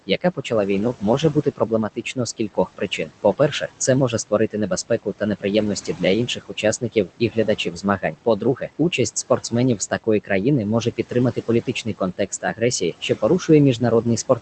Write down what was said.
яка почала війну, може бути проблематично з кількох причин. По-перше, це може створити небезпеку та неприємності для інших учасників і глядачів змагань. По-друге, участь спортсменів з такої країни може підтримати політичний контекст агресії, що порушує міжнародний спортивний